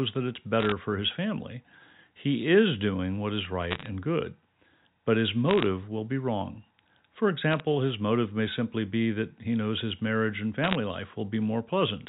that it's better for his family, he is doing what is right and good, but his motive will be wrong. For example, his motive may simply be that he knows his marriage and family life will be more pleasant